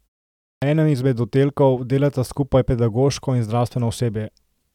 enem izmed oddelkov delata skupaj pedagoško in zdravstveno osebje.